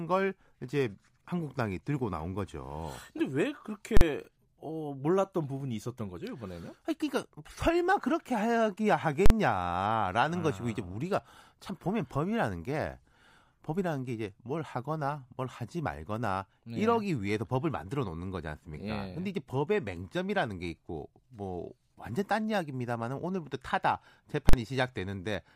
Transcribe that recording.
걸 이제 한국당이 들고 나온 거죠. 근데 왜 그렇게 어, 몰랐던 부분이 있었던 거죠 이번에는? 아니, 그러니까 설마 그렇게 하기 하겠냐라는 아. 것이고 이제 우리가 참 보면 법이라는 게 법이라는 게 이제 뭘 하거나 뭘 하지 말거나 네. 이러기 위해서 법을 만들어 놓는 거지 않습니까? 예. 근데 이제 법의 맹점이라는 게 있고 뭐 완전 딴 이야기입니다만은 오늘부터 타다 재판이 시작되는데